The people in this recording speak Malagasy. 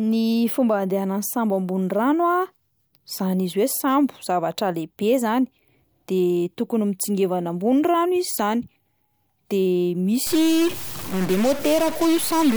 Ny fomba handehanan'ny sambo ambony rano a: zany izy hoe sambo, zavatra lehibe zany, de tokony mitsingevana ambony rano izy zany, de misy mandeha motera koa io sambo